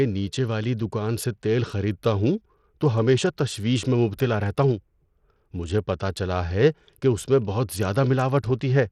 نیچے والی دکان سے تیل خریدتا ہوں تو ہمیشہ تشویش میں مبتلا رہتا ہوں۔ مجھے پتہ چلا ہے کہ اس میں بہت زیادہ ملاوٹ ہوتی ہے۔